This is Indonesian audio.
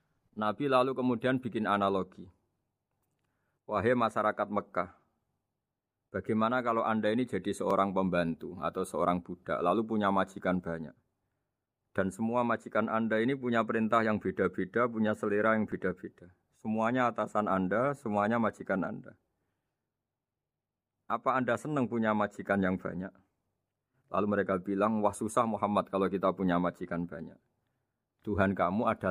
Nabi lalu kemudian bikin analogi Wahai masyarakat Mekah, bagaimana kalau Anda ini jadi seorang pembantu atau seorang budak, lalu punya majikan banyak? Dan semua majikan Anda ini punya perintah yang beda-beda, punya selera yang beda-beda. Semuanya atasan Anda, semuanya majikan Anda. Apa Anda senang punya majikan yang banyak? Lalu mereka bilang, wah susah Muhammad kalau kita punya majikan banyak. Tuhan kamu adalah